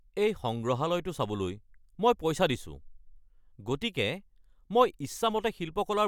এই সংগ্ৰহালয়টো চাবলৈ মই পইচা দিছো, গতিকে মই ইচ্ছামতে শিল্পকলাৰ